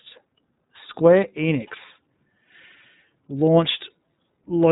Square Enix launched local